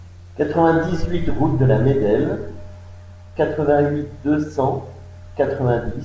quatre-vingt-dix-huit route de la Médelle, quatre-vingt-huit, deux cent quatre-vingt-dix,